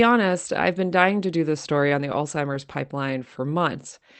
honest, I've been dying to do this story on the Alzheimer's pipeline for months